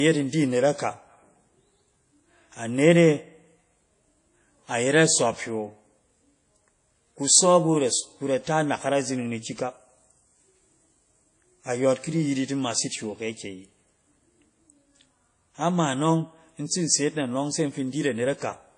Iyet indi anet akak anet kuda ta anakat azining ni kyikak nyɔɔt kidi yit yit imas yit hywe awo kɛ akɛyi. Ama nɔng in tsin se yit na nɔng se fin di yit anet akak